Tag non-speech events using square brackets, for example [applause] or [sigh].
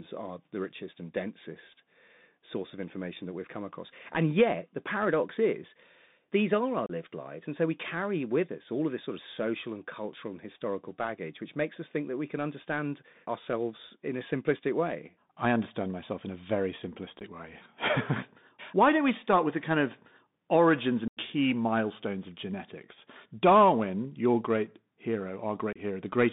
are the richest and densest source of information that we've come across. And yet, the paradox is these are our lived lives. And so we carry with us all of this sort of social and cultural and historical baggage, which makes us think that we can understand ourselves in a simplistic way. I understand myself in a very simplistic way. [laughs] Why don't we start with the kind of origins and key milestones of genetics? Darwin, your great hero, our great hero, the greatest